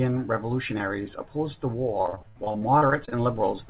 Indian revolutionaries opposed the war, while moderates and liberals